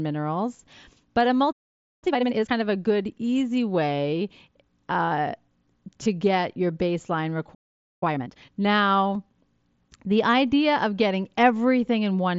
minerals. But a multivitamin is kind of a good, easy way uh, to get your baseline requirement. Now, the idea of getting everything in one